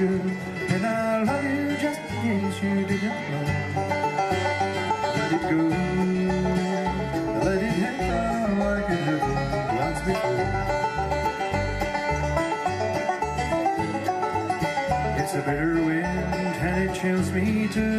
should. And I love you just in case you didn't know. Let it go, let it happen like it happened once before. It's a better way and it chills me to